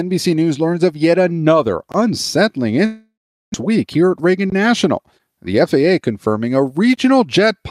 NBC News learns of yet another unsettling week here at Reagan National. The FAA confirming a regional jet